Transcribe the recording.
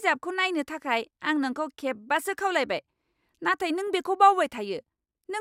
बिजाबखौ बायनो थाखाय आं नोंखौ खेबबासो खावलायबाय, नाथाय नों बेखौ बावबाय थायो। नों